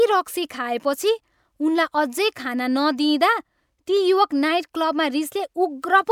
रक्सी खाएपछि उनलाई अझै खान नदिइँदा ती युवक नाइटक्लबमा रिसले उग्र